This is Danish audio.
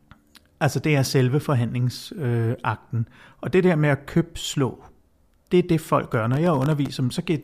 altså det er selve forhandlingsakten. Øh, og det der med at købe slå, det er det folk gør. Når jeg underviser dem, så